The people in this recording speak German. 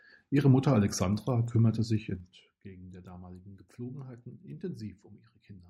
Ihre Mutter Alexandra kümmerte sich, entgegen der damaligen Gepflogenheiten, intensiv um ihre Kinder.